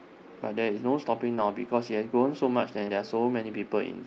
but there is no stopping now because IT has grown so much and there are so many people involved